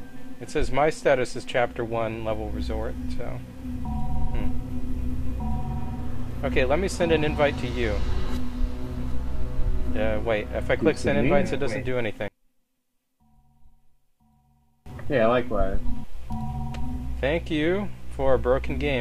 It says my status is chapter one level resort, so. Hmm. Okay, let me send an invite to you. Uh, wait, if I click send invites, it doesn't do anything. Yeah, likewise. Thank you for a broken game,